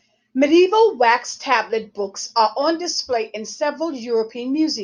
Medieval wax tablet books are on display in several European